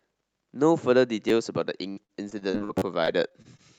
no further details about the in incident were provided